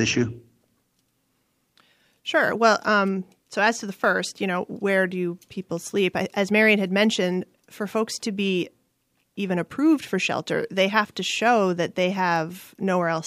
issue? Sure. Well, um, so as to the first, you know, where do people sleep? I, as Marion had mentioned, for folks to be even approved for shelter, they have to show that they have nowhere else